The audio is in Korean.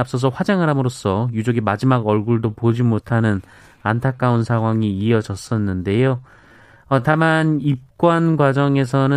앞서서 화장을 함으로써 유족이 마지막 얼굴도 보지 못하는 안타까운 상황이 이어졌었는데요. 어, 다만 입관 과정에서는